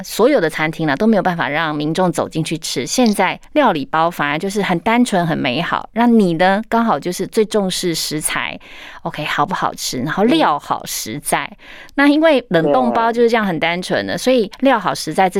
所有的餐厅呢都没有办法让民众走进去吃。现在料理包反而就是很单纯、很美好。那你呢，刚好就是最重视食材，OK，好不好吃？然后料好实在，那因为冷冻包就是这样很单纯的，所以料好实在这